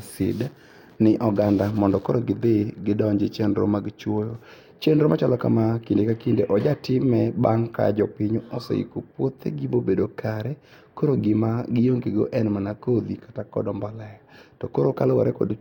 Seed ne oganda mondo koro gidhi gidonje chenro mag chuo. Chenro machalo kamaa kinde ka kinde ojatime bang' ka jopiny oseiko puothegi bobedo kare koro gima giongego en mana kodhi. To koro kalure kod